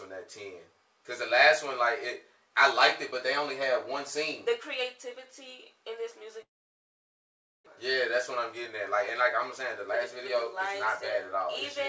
one that ten. Cause the last one, like it, I liked it, but they only had one scene. The creativity in this music Yeah, that's what I'm getting at. Like and like I'm saying, the last video is not bad at all. Even